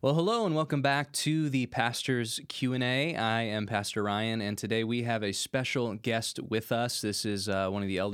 Well, hello and welcome back to the Pastor's Q&A. I am Pastor Ryan and today we have a special guest with us. This is uh, one of the elders